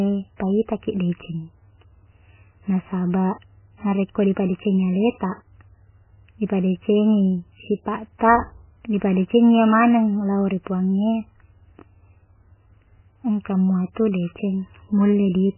paitakiq deceng. Nasabaq, narekko dipadecengi aletaq, ripadecengi sipaqtaq, dipadecengi iye maneng lao ri puang e, engka mua tu deceng mulle diita